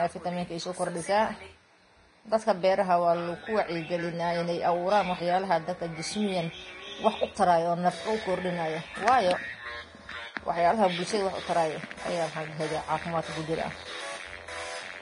dhulka, iyo deegaanka. Guud ahaan, waxay bilaabaan inay miro dhalaan inta u dhexeysa marka la beero, waxaana miro fiican laga filan karaa beerta hadii la siiyo biyo ku filan, ciid tayo leh oo dhoobo leh, iyo qorrax toos ah ugu yaraan. Beeralayda cusub ee raba inay bilaabaan korinta waxaa lagula talinayaa inay door bidaan noocyada adkeysiga leh ee deegaanka ay ku noolyihiin, isla markaana